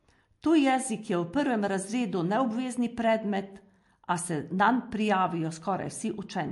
Tuj jezik je v prvem razredu neobvezni predmet, a se nanj prijavijo skoraj vsi